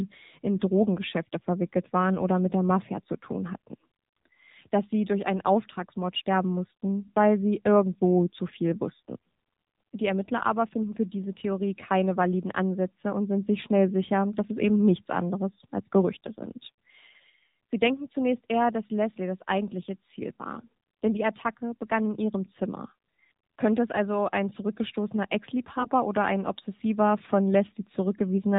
in Drogengeschäfte verwickelt waren oder mit der Mafia zu tun hatten dass sie durch einen Auftragsmord sterben mussten, weil sie irgendwo zu viel wussten. Die Ermittler aber finden für diese Theorie keine validen Ansätze und sind sich schnell sicher, dass es eben nichts anderes als Gerüchte sind. Sie denken zunächst eher, dass Leslie das eigentliche Ziel war, denn die Attacke begann in ihrem Zimmer. Könnte es also ein zurückgestoßener Ex-Liebhaber oder ein obsessiver, von Leslie zurückgewiesener